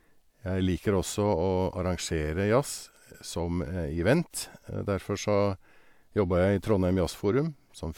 Jeg liker også å arrangere jazz, som event, derfor så jobba jeg i Trondheim Jazzforum, som